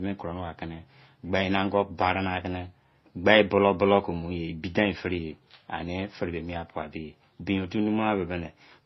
mene bote be ango gbe emi ango bani gbe bu lu buh tce mu, ebidein fere ebi ofu mumu wa